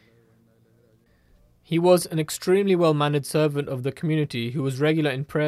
he was an extremely well-mannered servant of the community who was regular in prayer